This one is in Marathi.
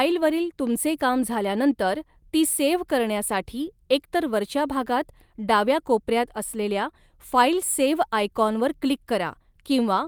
फाईल वरील तुमचे काम झाल्यानंतर ती सेव्ह करण्यासाठी एक तर वरच्या भागात डाव्या कोप़ऱ्यात असलेल्या फाईल सेव्ह आयकॉनवर क्लिक करा किंवा